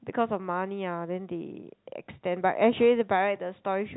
because of money ah then they extend but actually the by right the story should